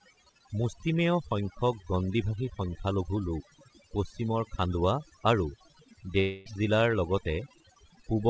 মুষ্টিমেয় সংখ্যক গণ্ডী ভাষী সংখ্যালঘু লোক পশ্চিমৰ খাণ্ডৱা আৰু জিলাৰ লগতে